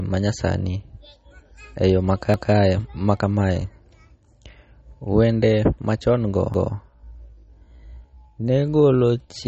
ma nyasani e yo ma kamae. Wende machon go ne golo chike